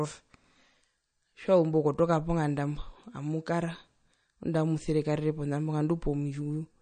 tjiwazumbo kotoka ponganda mbo amukara ngunda mamuserekarere ponambo ngandu pomimvyu noo